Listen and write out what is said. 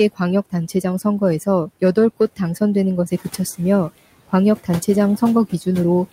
광역단체장 선거에서 8곳 당선되는 것에 그쳤으며 광역단체장 선거 기준으로